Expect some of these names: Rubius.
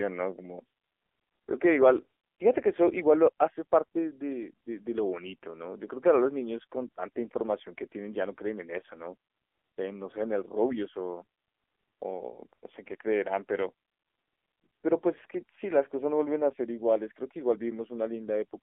¿no? Como Creo que igual, fíjate que eso igual lo hace parte de, de, de lo bonito, ¿no? Yo creo que ahora los niños con tanta información que tienen ya no creen en eso, ¿no? Creen, no sé, en el Rubius o, o no sé qué creerán, pero, pero pues es que si las cosas no vuelven a ser iguales, creo que igual vivimos una linda época